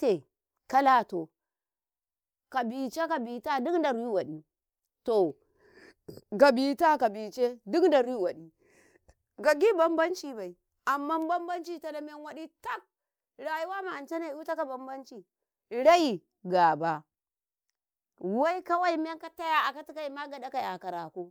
kalatoh, kabica-kabita duk daruyi waɗi toh kabita-kabice duk daruyii waɗi kagi bam-bamcibai amma bam-bamcitana men waɗi tak rayuwa ma'ancane “yutakau bam-bamci rai gaba wai kawai men ka taya a akataima gaɗaka “yakaraku